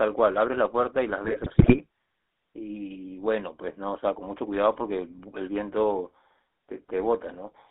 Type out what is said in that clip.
tal cual, abres la puerta y las ves así Y bueno, pues no, o sea, con mucho cuidado porque el, el viento te, te bota, ¿no?